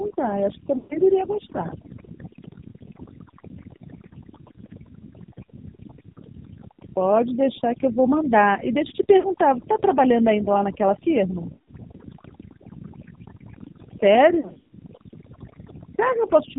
usar. Eu acho que seu marido iria gostar. Pode deixar que eu vou mandar. E deixa eu te perguntar, você está trabalhando ainda lá naquela firma? Sério? Será que eu posso te